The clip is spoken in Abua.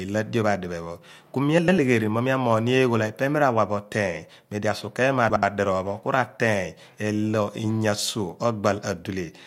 ilo adio pho ediphe pho ku mi alegheri mo mea moogh eeghola ipe me ra wa bo oteeny mem di a sukeeny pho ma bua boo e loor adiroogh pho ku ra ki inyah asurg obal adule